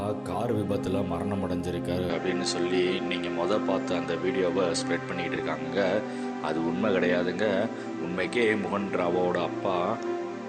car விபத்தில் மரணம் அடைஞ்சிருக்காரு அப்படின்னு சொல்லி நீங்கள் மொதல் பார்த்து அந்த வீடியோவை ஸ்ப்ரெட் பண்ணிகிட்டு இருக்காங்க அது உண்மை கிடையாதுங்க உண்மைக்கே மோகன் ராவோட அப்பா